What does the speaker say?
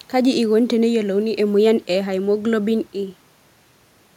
Kaji eikoni teneyiolouni emoyiana e hemoglobin E?